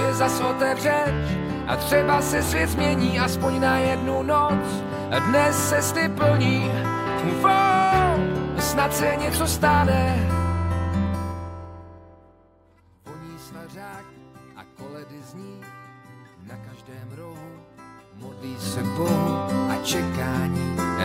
je zas otevřeš A třeba se svět změní aspoň na jednu noc A dnes se sny plní wow. Snad se něco stane Voní svařák a koledy zní Na každém rohu modlí se Bohu a čekání